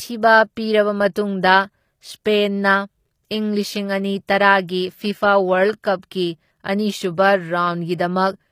ꯃꯥꯏꯊꯤꯕ ꯄꯤꯔꯕ ꯃꯇꯨꯡꯗ ꯁ꯭ꯄꯦꯟꯅ ꯏꯪ ꯂꯤꯁꯤꯡ ꯑꯅꯤ ꯇꯔꯥꯒꯤ ꯐꯤꯐꯥ ꯋꯥꯔꯜꯗ ꯀꯞꯀꯤ ꯑꯅꯤꯁꯨꯕ ꯔꯥꯎꯟꯗꯒꯤꯗꯃꯛ